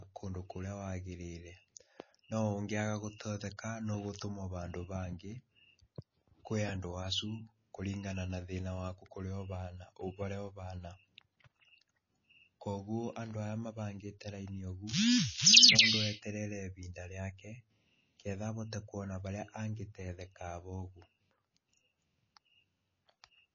kũndũ kũrĩa wagĩrĩre, noũngĩaga gũtetheka noũtũmwe handũ hangĩ kwĩ andũ acukũringana na thĩna waku ũrĩa ũhana, kwoguo andũ arĩa mahangĩte raini ũgũ, mũndũ eterere ĩhinda rĩake nĩgetha ahote kũona harĩa angĩtetheka haha ũgu.